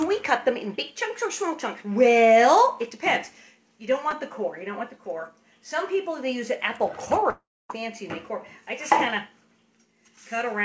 we cut them in big chunks or small chunks? Well, it depends. You don't want the core. You don't want the core. Some people, they use an apple corer. fancy and they core. I just kind of cut